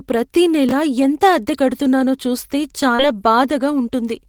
ప్రతి నెలా ఎంత అద్దె కడుతున్నానో చూస్తే చాలా బాధగా ఉంటుంది.